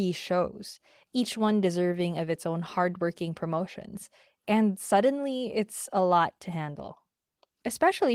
shows, each one deserving of its own hardworking promotions. And suddenly, it's a lot to handle, especially